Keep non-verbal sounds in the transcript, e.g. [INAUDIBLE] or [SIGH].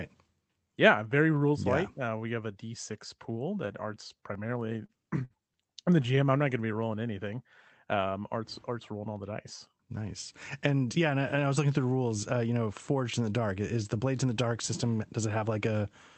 Yeah, very rules light. Yeah. Uh, we have a D6 pool that Art's primarily. [CLEARS THROAT] I'm the GM. I'm not going to be rolling anything. Um, Art's Art's rolling all the dice. Nice. And yeah, and I, and I was looking through the rules. Uh, you know, Forged in the Dark is the Blades in the Dark system. Does it have like a